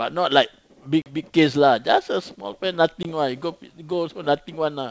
but not like big big case lah just a small offence nothing one you go you go also nothing one lah